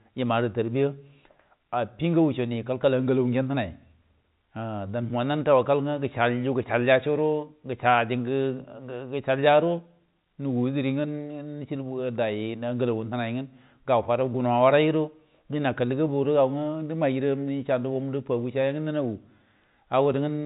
nge affidugo niji kal kal wella guden naji angalla – dan wan towa kal lenge gecal yu gecalle gudo cha ajinge gecal ogudo wajire ngan nicilbu nao angal gagu henai a fado dimano diy nakal gabulo do yau ngu do inde maigida chanduo fau wo cai